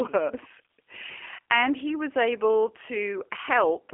worse and he was able to help